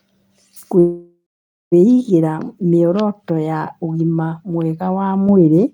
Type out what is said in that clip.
Kwĩigĩra mĩoroto ya ũgima mwega wa mwĩrĩ nĩ gũteithagia